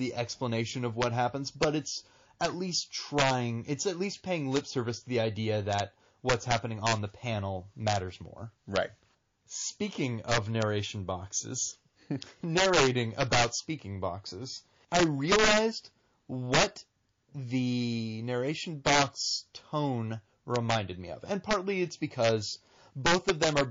the explanation of what happens, but it's at least trying. It's at least paying lip service to the idea that what's happening on the panel matters more. Right. Speaking of narration boxes, narrating about speaking boxes, I realized what the narration box tone reminded me of. And partly it's because both of them are